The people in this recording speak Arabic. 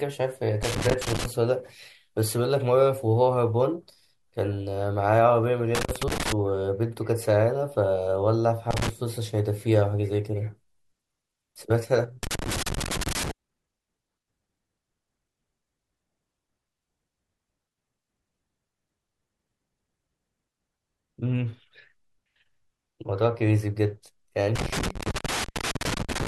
كده مش عارف هي كانت بات في المسلسل ولا لا بس بيقول لك موقف وهو هربان كان آه، معاه عربيه مليانه فلوس وبنته كانت سعيانه فولع في حبه فلوس عشان يدفيها او حاجه زي كده سمعتها امم موضوع كريزي بجد يعني